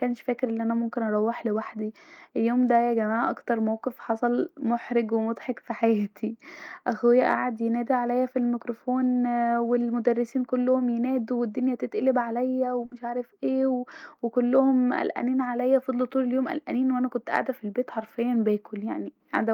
مكنش فاكر أن انا ممكن اروح لوحدي اليوم ده يا جماعه اكتر موقف حصلي محرج ومضحك في حياتي اخويا قعد ينادي عليا في الميكرفون و المدرسين كلهم ينادوا و الدنيا تتقلب عليا ومش عارف ايه وكلهم قلقانين عليا فضول طول اليوم قلقانين وانا كنت قاعده في الدرس حرفيا باكل قاعده